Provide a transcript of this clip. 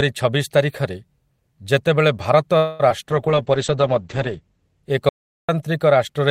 ଛବିଶ ତାରିଖରେ, ଯେତେବେଳେ ଭାରତ ରାଷ୍ଟ୍ରକୁଳ ପରିଷଦ ମଧ୍ୟରେ ଏକ ଗଣତାନ୍ତ୍ରିକ ରାଷ୍ଟ୍ରରେ